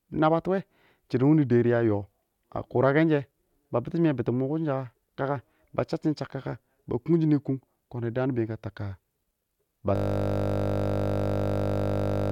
naba tɔ wɔ shɔʊld wʊni dɔ rɪ a yɔ shɔ wɔ a kʊrakkɛn shɛ ba bitɔ mina bitɔ mʊ kɪ kakan sha ba shack chabkaka ba king shɪn kʊns kʊn kabɛɛn ka bwatam